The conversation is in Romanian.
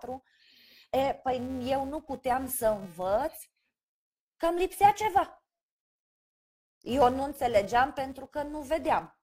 E, păi eu nu puteam să învăț că îmi lipsea ceva. Eu nu înțelegeam pentru că nu vedeam.